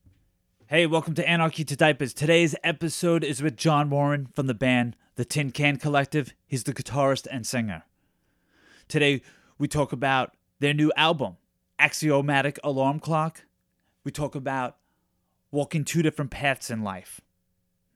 Hey, welcome to Anarchy to Diapers. Today's episode is with John Warren from the band The Tin Can Collective. He's the guitarist and singer. Today, we talk about their new album, Axiomatic Alarm Clock. We talk about walking two different paths in life.